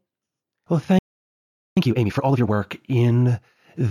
Well, thank you, Amy, for all of your work in this